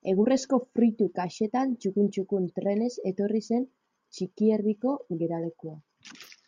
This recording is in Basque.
Egurrezko fruitu kaxetan txukun-txukun trenez etorri zen Txikierdiko geralekura.